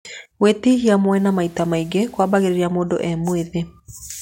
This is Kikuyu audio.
Gwĩtihia mwene maita maingĩ kwambagĩrĩria mũndũ e mwĩthĩ.